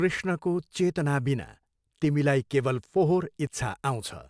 कृष्णको चेतनाबिना तिमीलाई केवल फोहोर इच्छा आउँछ।